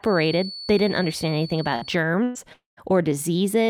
separated. They didn't understand anything about germs or diseases.